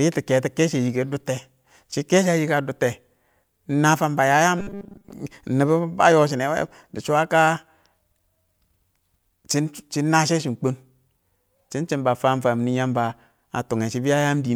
keto kɛshɛ wine yike dotte shɪ kɛshɛ ə yike dottɛ, ing nə fəm bə ya yaan ɪng nɪbɔ ba yo shine wɛ dɪ shɔ ə kə shɪn nashe shɪn kwan, shɪn chin ba fam fam nɪ yamba a tunge shɪ bɪ ya yaam